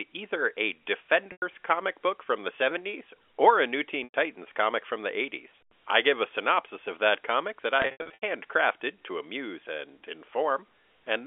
either a Defenders comic book from the 70s or a New Teen Titans comic from the 80s. I give a synopsis of that comic that I have handcrafted to amuse and inform, and